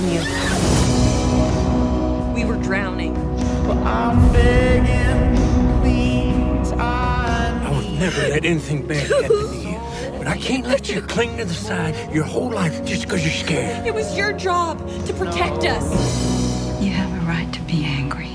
you? We were drowning. I'm begging, please, I, would never let anything bad happen to you. But I can't let you cling to the side your whole life just because you're scared. It was your job to protect us. You have a right to be angry.